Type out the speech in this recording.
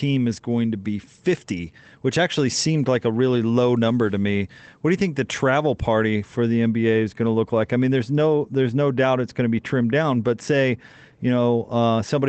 team is going to be fifty, which actually seemed like a really low number to me. What do you think the travel party for the NBA is going to look like? I mean, there's no there's no doubt it's going to be trimmed down, but say, you know, uh, somebody from the